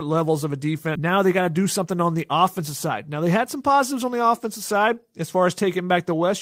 levels of a defense. Now they got to do something on the offensive side. Now they had some positives on the offensive side as far as taking back the West.